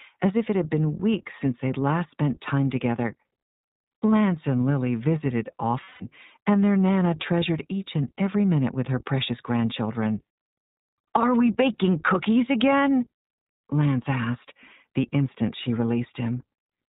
as if it had been weeks since they last spent time together. Lance and Lily visited often, and their Nana treasured each and every minute with her precious grandchildren. Are we baking cookies again? Lance asked the instant she released him.